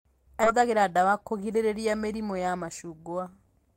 mahũthagĩra ndawa kũgĩrĩria mĩrĩmũ ya macungwa